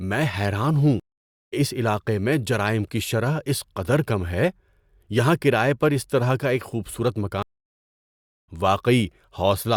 میں حیران ہوں اس علاقے میں جرائم کی شرح اس قدر کم ہے! یہاں کرایہ پر اس طرح کا ایک خوبصورت مکان واقعی حوصلہ